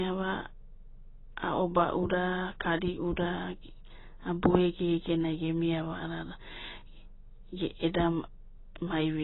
gemiava, aobauda kadi'uda abu ege genai gemimiava, ge eda mai